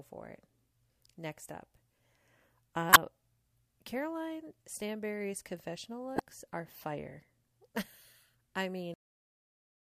for it. Next up, uh, Caroline Stanbury's confessional looks are fire. I mean, she's